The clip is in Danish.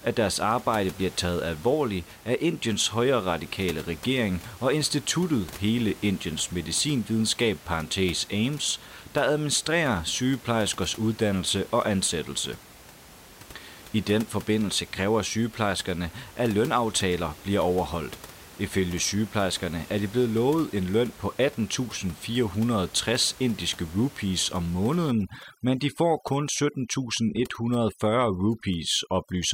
at deres arbejde bliver taget alvorligt af Indiens højre radikale regering og instituttet hele Indiens medicinvidenskab, parentes AIMS, der administrerer sygeplejerskers uddannelse og ansættelse. I den forbindelse kræver sygeplejerskerne, at lønaftaler bliver overholdt. Ifølge sygeplejerskerne er de blevet lovet en løn på 18.460 indiske rupees om måneden, men de får kun 17.140 rupees, oplyser